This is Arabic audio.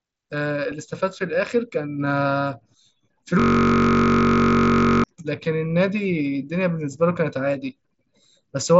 آه اللي استفاد في الاخر كان آه فلوس لكن النادي الدنيا بالنسبه له كانت عادي بس هو